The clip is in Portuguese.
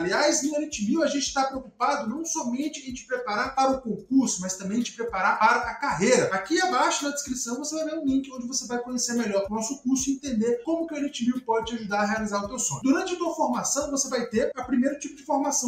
Aliás, no Elite 1000 a gente está preocupado não somente em te preparar para o concurso, mas também te preparar para a carreira. Aqui abaixo na descrição você vai ver um link onde você vai conhecer melhor o nosso curso e entender como que o Elite 1000 pode pode te ajudar a realizar o teu sonho. Durante a tua formação, você vai ter a primeiro tipo de formação,